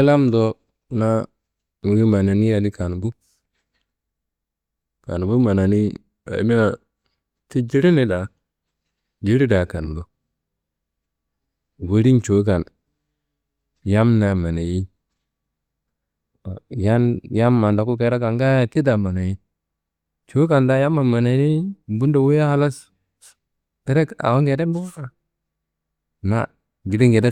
Ndlamndo na wu manani adi Kanumbu. Kanumbun mananiyi ayimia ti jilini da, jili da Kanumbu. Wolin cuwukan yamnia manayei, yan yamma n ndoku kraka ngaaye ti da manayei. Cuwuka da yamma manayei. Bundo wuyi halas direk awo ngede bo. Na jili ngede